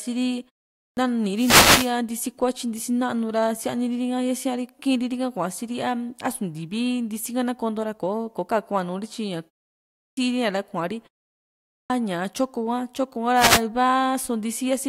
kasiri nani ri ntisi a ntisi kuatyi ntisi nanu ra sianiriri ka yasia ri kiiri ri´ka kuasi ri a´su ntivi ntisi ha na konto ra kò´o ko kaku´a nu ti tyi sii´ri a ra kuari a ñaa tyoko ha tyokora iva so ntisi siasi